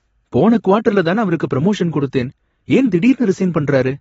போன குவாட்டர்ல தானே அவருக்கு பிரமோஷன் கொடுத்தேன்! ஏன் திடீர்னு ரிசைன் பண்றாரு?